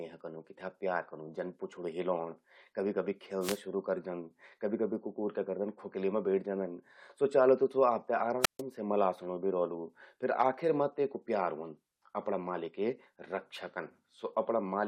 कनूं, कथ्या प्यार कनूं। जन पुछणू हिलौंण, कभि कभि ख्येंल्ल़ं शुरू करि द्योंद, कभि कभि कुकूर क्या करदन ख्वोखलि मां बेठ जंदन, स्वो चालु त आपते आराम से मलासणूं भि रौलू, फिर आखिर मां तेकु प्यार ह्वंद। अपणां मालिके रक्षा कन। स्वो अपणां